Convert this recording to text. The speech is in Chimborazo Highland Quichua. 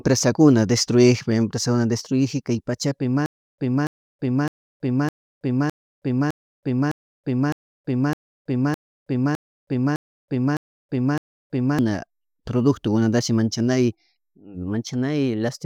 empresakuna destruyekpi, empresakuna destruyeji kay pachapi mana mikuna productukukna manchanay manchanay lastima